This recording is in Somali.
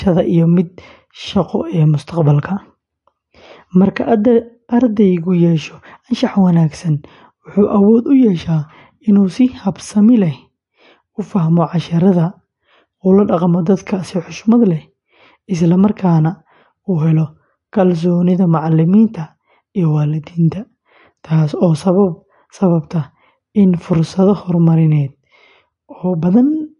iyo midda shaqo ee mustaqbalka; marka ardaygu yeesho anshax wanaagsan, wuxuu awood u yeeshaa inuu si habsami leh u fahmo casharrada, ula dhaqmo dadka si xushmad leh, isla markaana uu helo kalsoonida macallimiinta iyo waalidiinta, taas oo sababta in fursado horumarineed oo badan